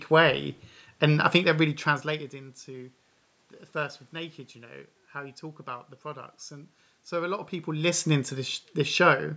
way. And I think that really translated into first with Nakd, you know, how you talk about the products. And so a lot of people listening to this this show